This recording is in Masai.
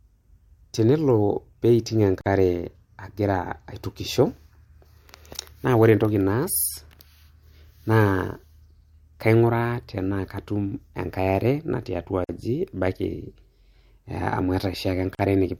tenelo pee eiting' enkare agira aitukisho, naa ore entoki naas, naa kainguraa tenaa katum enkae are natii atu aji, amu aata oshi ake enkare napik